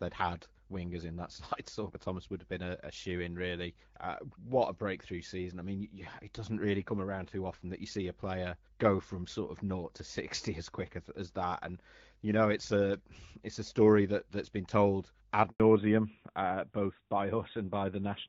they'd had wingers in that side. So Thomas would have been a, a shoe in, really. Uh, what a breakthrough season. I mean, yeah, it doesn't really come around too often that you see a player go from sort of naught to 60 as quick as, as that. And you know it's a it's a story that that's been told ad nauseum, uh, both by us and by the national